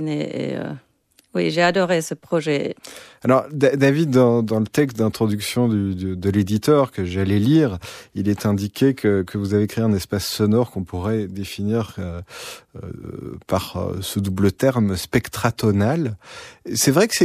fascinée. Euh, oui, j'ai adoré ce projet. Alors, David, dans, le texte d'introduction de l'éditeur que j'allais lire, il est indiqué que, vous avez créé un espace sonore qu'on pourrait définir euh, euh, par ce double terme spectratonal. C'est vrai que c'est